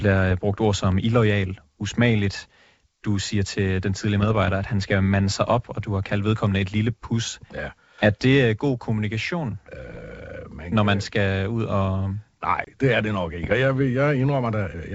bliver brugt ord som illoyal, usmageligt. Du siger til den tidlige medarbejder, at han skal mande sig op, og du har kaldt vedkommende et lille pus. Ja. Er det øh, god kommunikation, øh, man kan... når man skal ud og Nej, det er det nok ikke. Og jeg, vil, jeg, indrømmer, da, jeg